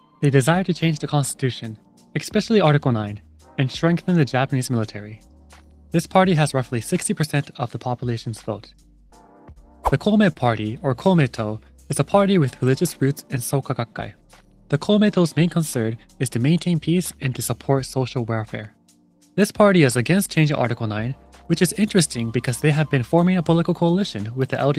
They desire to change the constitution, especially Article 9, and strengthen the Japanese military. This party has roughly 60% of the population's vote. The Komei Party, or Komeito, is a party with religious roots in Soka Gakkai. The Komeito's main concern is to maintain peace and to support social welfare. This party is against changing Article 9, which is interesting because they have been forming a political coalition with the